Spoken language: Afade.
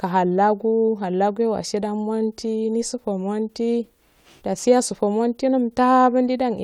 kah allah go hallah go oshidan montti musufo montti dasi asufi mon tinomttah gu daneeh